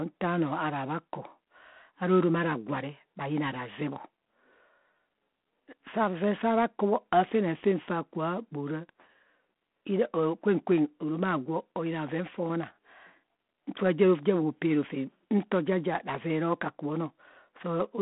nta noo araa baku, ara orom ara gwa re bhayina razebo. Razub saa rakubho aafenafen kua bho raa either kwem kwem orom agwo oyina bhoven fọọ na, faa ja bhoperofem nto ja ja razeb ro kaku bho no so